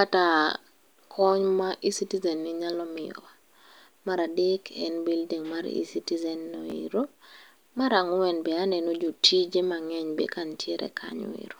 kata kony ma e-citizen nyalo miyowa, mar adek en building mar e-citizen no ero mar angwen be aneno jotije mang'eny be ka nitie kanyo ero